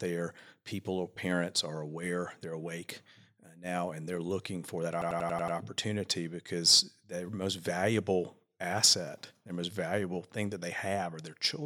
there. People or parents are aware, they're awake uh, now, and they're looking for that opportunity because their most valuable asset, their most valuable thing that they have are their children.